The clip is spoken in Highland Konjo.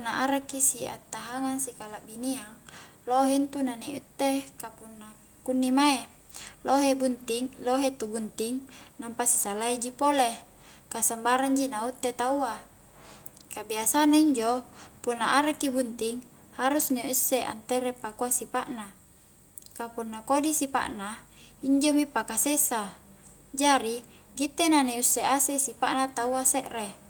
punna arakki si attahangang sikalabineang, lohe intu na ni itte ka punna kunni mae, lohe bunting- lohe tu bunting nampa si salai ji pole ka sambarang ji na uitte taua ka biasa na injo punna a'rakki bunting, harus ni isse nterea pakua sipa'na ka punna kodi sipa'na, injomi paka sessa, jari gitte na ni usse asek i sipa'na taua se're,